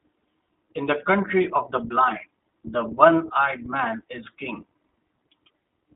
In the country of the blind, the one-eyed man is king.